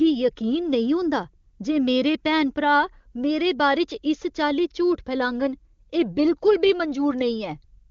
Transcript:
यकीन नेईं होंदा जे मेरे भैन भ्रा मेरे बारे च इस चाल्ली झूठ फैलाङन। एह् बिल्कुल बी मंजूर नेईं ऐ।